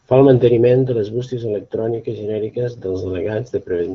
Fa el manteniment de les bústies electròniques genèriques dels delegats de prevenció